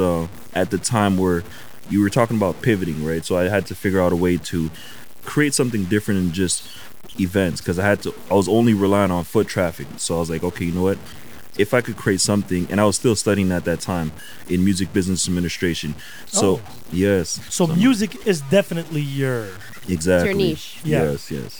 uh at the time where you were talking about pivoting, right? So I had to figure out a way to create something different than just events because I had to. I was only relying on foot traffic, so I was like, okay, you know what? If I could create something, and I was still studying at that time in music business administration, so. Oh Yes. So, so music is definitely your exactly it's your niche. Yeah. Yes, yes.